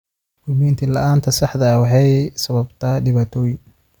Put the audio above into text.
Dukumeenti la'aanta saxda ah waxay sababtaa dhibaatooyin.